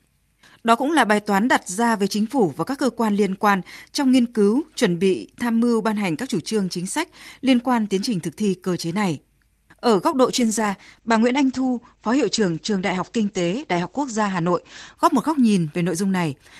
Đó cũng là bài toán đặt ra với chính phủ và các cơ quan liên quan trong nghiên cứu, chuẩn bị, tham mưu ban hành các chủ trương chính sách liên quan tiến trình thực thi cơ chế này. Ở góc độ chuyên gia, bà Nguyễn Anh Thu, Phó Hiệu trưởng Trường Đại học Kinh tế, Đại học Quốc gia Hà Nội, góp một góc nhìn về nội dung này.